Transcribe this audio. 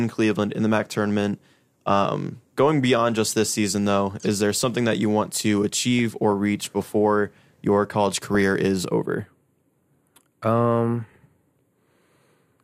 Cleveland in the MAC tournament. Um, going beyond just this season, though, is there something that you want to achieve or reach before your college career is over? Um,